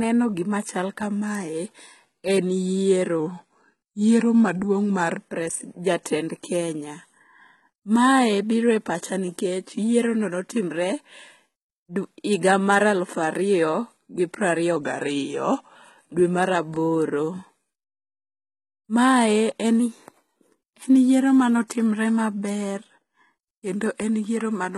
gima chal kamae en yiero . Yiero maduong' mar jatend Kenya. Mae biro e pacha nikech yierono notimre higa mar aluf ariyo gi prariyo gariyo dwe mar aboro. Mae en yiero manotimre maber, kendo en yiero mano